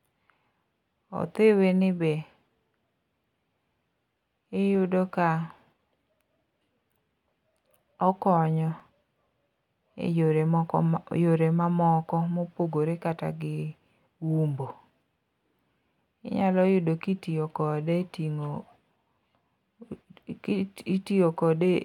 Othiwini be iyudo ka okonyo e yore mamoko mopogore kata gi umbo. Inyalo yudo kitiyo kode